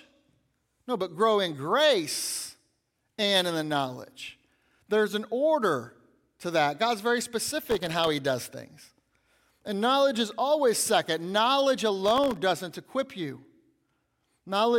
No, but grow in grace and in the knowledge. There's an order to that. God's very specific in how he does things. And knowledge is always second. Knowledge alone doesn't equip you. Knowledge